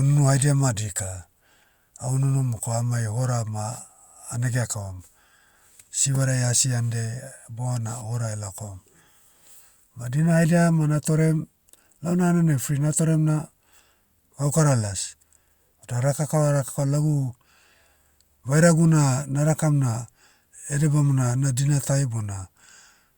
Ununu haidiama dika. Ah ununum moko amai hora ma, anegea kavam. Sivarai asi andiai, bona hora elao kavam. Ma dina haidia ma natorem, launa hananai free natorem na, gaukara las. Da rakakava rakaka lagu, vairagu na narakam na edebamona na dina tai bona,